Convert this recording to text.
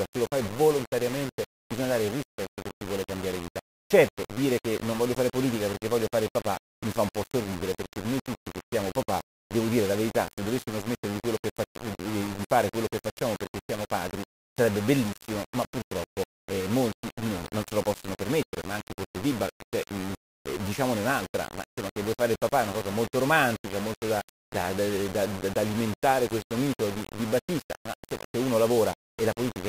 se lo fai volontariamente bisogna dare rispetto per chi vuole cambiare vita. Certo, dire che non voglio fare politica perché voglio fare il papà mi fa un po' sorridere perché noi tutti che siamo papà, devo dire la verità, se dovessimo smettere di, faccio, di fare quello che facciamo perché siamo padri sarebbe bellissimo, ma purtroppo eh, molti di noi non se lo possono permettere, ma anche forse Dibba, cioè, mh, eh, diciamone un'altra, ma insomma che vuoi fare il papà è una cosa molto romantica, molto da, da, da, da alimentare questo mito di, di Battista, ma insomma se uno lavora e la politica